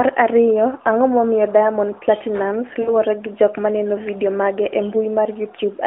ariyo, Ang’o momiyo Diamond Platinumz luwre gi jok maneno vidio mage e mbui mar Youtube